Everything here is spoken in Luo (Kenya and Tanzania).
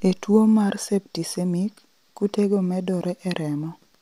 E tuwo mar septicemic, kute go medore e remo